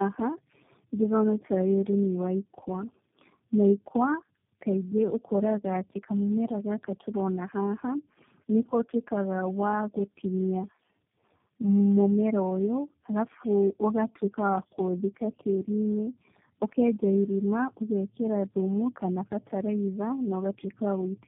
haha, ndĩrona tarĩ ũrĩmi wa ikwa. Na ikwa, kaingĩ ũkoraga atĩ kamũmera gaka tũrona haha, nĩko ũtuĩkaga wa gũtinia. Mũmera ũyũ, arabu ũgatuĩka wa kũũthika tĩri-inĩ, ũkenja irima, ũgekĩra thumu, kana bataraitha, na ũgatuĩka wa